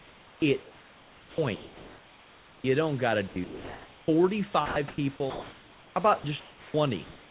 It's pointless. You don't got to do that. 45 people. How about just 20?